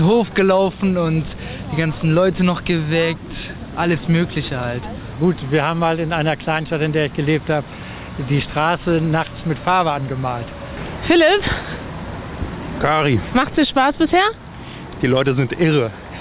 Hof gelaufen und die ganzen Leute noch geweckt. Alles Mögliche halt. Gut, wir haben halt in einer Kleinstadt, in der ich gelebt habe, die Straße nachts mit Farbe angemalt. Philipp, Kari. Macht es dir Spaß bisher? Die Leute sind irre.